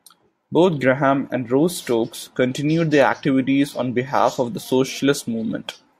Both Graham and Rose Stokes continued their activities on behalf of the Socialist movement.